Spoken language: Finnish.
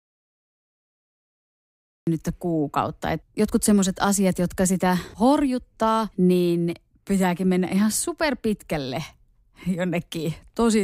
vaikka mennyttä kuukautta. Et jotkut semmoiset asiat, jotka sitä horjuttaa, niin pitääkin mennä ihan super pitkälle jonnekin tosi